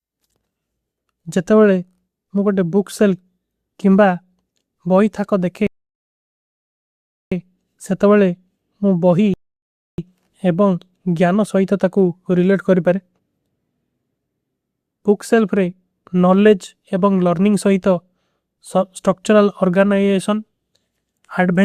ଜତଵଲେ ମୁଗଡେ ବୁକ ସେଲ୍ଗ କେଂବା ଭୋଈ ଥାକା ଦେଖେ ସେତଵଲେ ମୁଝେ ଭୋଈ। ଏବଂଗ ଜ୍ଞାନ ସୋଈତତା କୋ ରିଲେଡ କରୀ ପରେଂ ବୁକ ସେଲ୍ଗ ରେ ନୌଲେଜ୍ଜ ଏବଂଗ। ଲର୍ଣିଂଗ ସୋଈତା ସ୍ଟକ୍ଚରଲ ଅର୍ଗର୍ନାଯେଶନ ଅଡ୍ବେଂଚର।